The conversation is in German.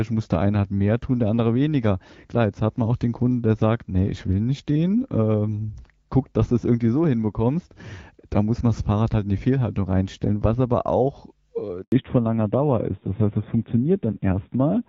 muss der eine halt mehr tun, der andere weniger. Klar, jetzt hat man auch den Kunden, der sagt, nee, ich will nicht den, ähm, guck, dass du es irgendwie so hinbekommst. Da muss man das Fahrrad halt in die Fehlhaltung reinstellen, was aber auch äh, nicht von langer Dauer ist. Das heißt, das funktioniert dann erstmal,